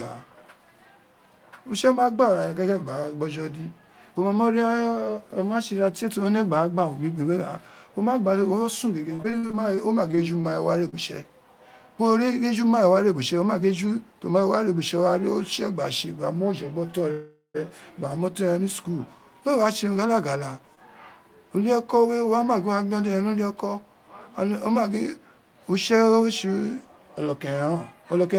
gho aghan, utse noba gba ara re keke gba ra gbo jo dire wo ma mo ri e, oma tsi ira tie ti wo ne gba ra umu mo ma gba wo sun gege befu ma ren wo ma gin eju ma ren wo wa re ubo utse ti wo ri ejuma ren wo wa re ubutse ti wo ma gin eju to ma ma wo ma re ubutse, wo wa ri utse gba tse gba mu ofe gbe oton re gba mu oton re ni school we wa tse ghala ghala ulieko we wo ma gin utse re tse olokiren ren onokeren